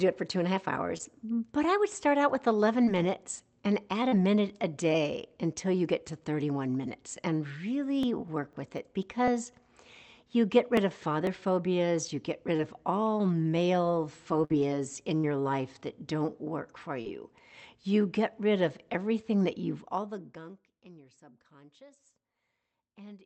do it for two and a half hours, but I would start out with 11 minutes and add a minute a day until you get to 31 minutes and really work with it because you get rid of father phobias, you get rid of all male phobias in your life that don't work for you. You get rid of everything that you've, all the gunk in your subconscious, and